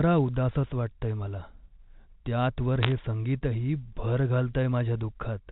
जरा उदासच वाटतंय मला, त्यात वर हे संगीतही भर घालतंय माझ्या दुःखात.